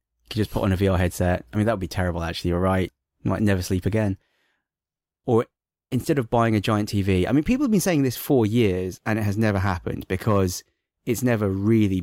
You could just put on a VR headset. I mean, that would be terrible, actually. You're right. You might never sleep again. Or instead of buying a giant TV, I mean, people have been saying this for years and it has never happened because it's never really